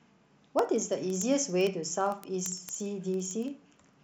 what is the easiest way to South East C D C